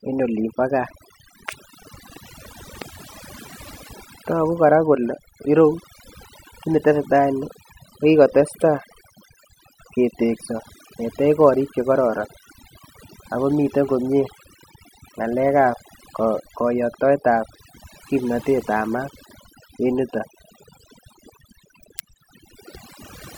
en olimbo gaa. Toku kora kole ireku kin netesetai en yu kikotestai ketekso ketech korik che kororon ako miten komie ng'alekab kayoktoetab kimnatetab maat en yuto